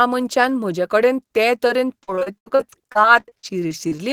मनशान म्हजेकडेन ते तरेन पळयतकच कात शिरशिरली